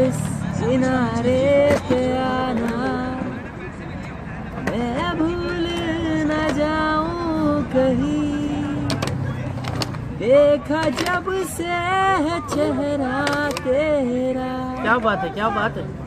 کنارے پہ آنا میں بھول نہ جاؤں کہیں دیکھا جب سے چہرہ تیرا کیا بات ہے کیا بات ہے